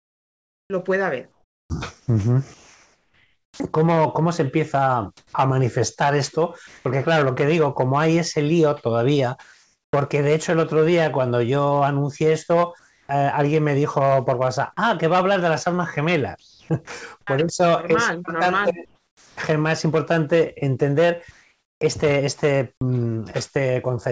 lo pueda ver. ¿Cómo, ¿Cómo, se empieza a manifestar esto? Porque claro, lo que digo, como hay ese lío todavía, porque de hecho el otro día cuando yo anuncié esto, eh, alguien me dijo por WhatsApp, ah, que va a hablar de las almas gemelas. por eso es importante, importante entender este, este, mm, este